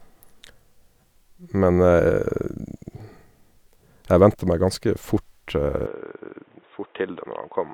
Men jeg vente meg ganske fort fort til det når han kom,